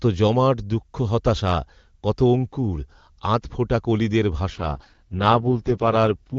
জমাট দুঃখ হতাশা, কত অঙ্কুর, আধফোটা কলিদের ভাষা, না বলতে পারার